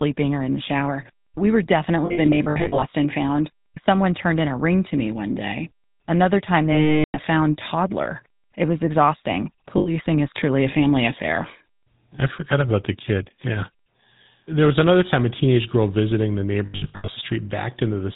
sleeping or in the shower. We were definitely the neighborhood lost and found. Someone turned in a ring to me one day. Another time, they found toddler. It was exhausting. Policing is truly a family affair. I forgot about the kid. Yeah. There was another time a teenage girl visiting the neighbors across the street backed into the